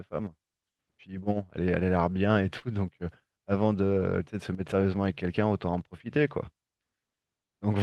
femmes. Puis bon, elle, est- elle a l'air bien et tout. Donc euh, avant de, tu sais, de se mettre sérieusement avec quelqu'un, autant en profiter, quoi. Donc,